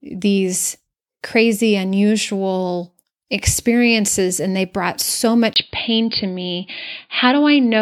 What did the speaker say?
these crazy, unusual experiences and they brought so much pain to me, how do I know